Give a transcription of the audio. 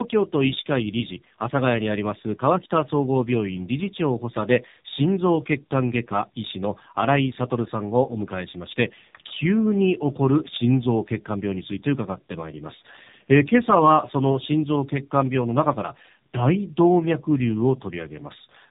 京都医師会理事阿佐ヶ谷にあります川北総合病院理事長補佐で心臓血管外科医師の新井悟さんをお迎えしまして急に起こる心臓血管病について伺ってまいります、えー、今朝はその心臓血管病の中から大動脈瘤を取り上げます